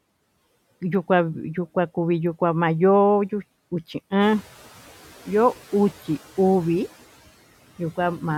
yuu kua vii yuu kua mayó oyuu yuchí an yo'o uchi uvii, yuu kua